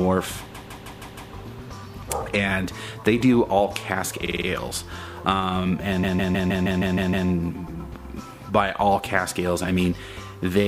Wharf and they do all cask ales. Um, and by all cask ales. I mean,